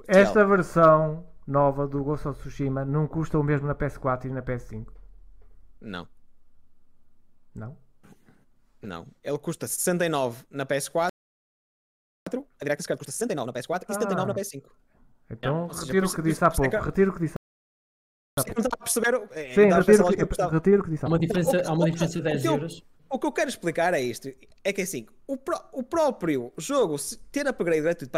especial. Esta versão nova do Ghost of Tsushima não custa o mesmo na PS4 e na PS5? Não. Não? Não. Ele custa 69 na PS4, a DirectX Card custa 69 na PS4 e 79 na ah. PS5. Então, é, retiro é o que disse há pouco. Eh, retiro o que disse há pouco. Não perceber, é, Sim, não retiro, que, eu, o que disse há pouco. Há uma diferença, há uma diferença de 10 euros. O que eu quero explicar é isto: é que é assim, o, pro, o próprio jogo ter upgrade gratuito para